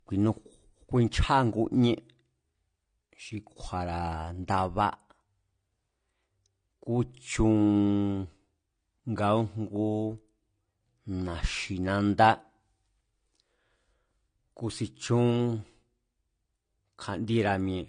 kuinchjáa ngu íén xi kju̱a̱ra̱ ndabá, kúchun nga újngú na̱xi̱nandá, kúsin chún kja̱ndiera̱ mi̱e̱